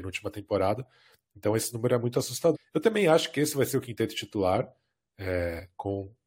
penúltima temporada. Então, esse número é muito assustador. Eu também acho que esse vai ser o quinteto titular, é, com